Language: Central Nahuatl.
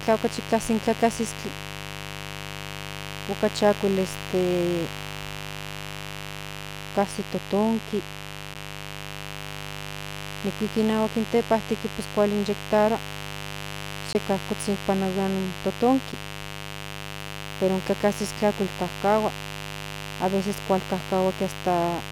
kasi intla tlatlazistli okachi ako kasi este totonki nikuiti inahuak in tepajtintin pues kualinyektarua yeka kuzhin panahuia in totonki pero in tlatlazistli ako kajkahua aveces kualkualkahuati haste